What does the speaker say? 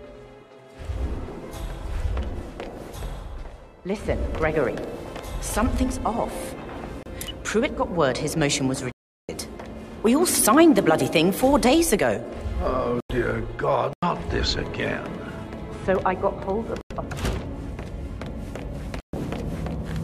Listen, Gregory. Something's off. Pruitt got word his motion was rejected. We all signed the bloody thing four days ago. Oh, dear God, not this again. So I got hold of the office